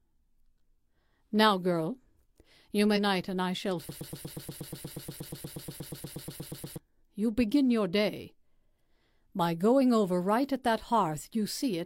Now, girl, you may tonight and I shall feed you begin your day by going over right at that hearth you see